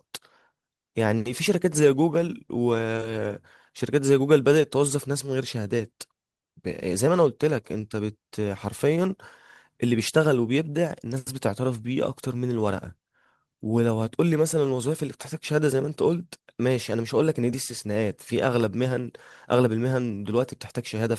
وقت يعني في شركات زي جوجل وشركات زي جوجل بدأت توظف ناس من غير شهادات ب- زي ما انا قلت لك انت بت حرفيا اللي بيشتغل وبيبدع الناس بتعترف بيه اكتر من الورقة ولو هتقول لي مثلا الوظائف اللي بتحتاج شهاده زي ما انت قلت ماشي انا مش هقول لك ان دي استثناءات في اغلب مهن اغلب المهن دلوقتي بتحتاج شهاده